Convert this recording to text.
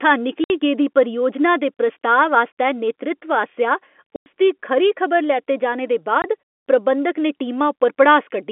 निकली गेदी परियोजना दे प्रस्ताव आस्तै नेतृत्व आसेआ उसदी खरी खबर लैते जाने दे बाद प्रबंधक ने टीमा उप्पर भड़ास कड्ढी।